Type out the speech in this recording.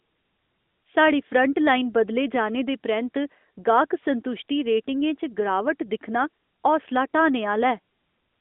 साढ़ी फ्रंटलाइन बदले जाने दे परैंत्त गाह्क संतुश्टि रेटिंगें च गिरावट दिक्खना हौसला ढ्हाने आह्‌ला ऐ।